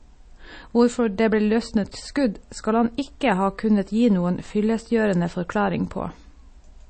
Hvorfor det ble løsnet skudd skal han ikke ha kunnet gi noen fyllestgjørende forklaring på.